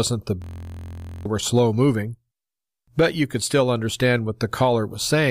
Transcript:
wasn't the were slow moving, but you could still understand what the caller was saying.